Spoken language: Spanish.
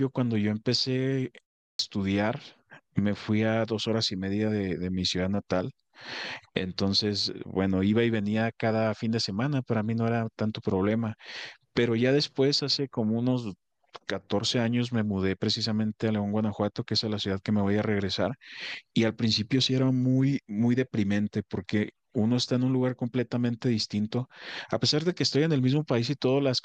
cuando yo empecé a estudiar, me fui a dos horas y media de, de mi ciudad natal. Entonces, bueno, iba y venía cada fin de semana. Para mí no era tanto problema. Pero ya después, hace como unos 14 años, me mudé precisamente a León, Guanajuato, que es a la ciudad que me voy a regresar. Y al principio sí era muy, muy deprimente porque uno está en un lugar completamente distinto. A pesar de que estoy en el mismo país y todas las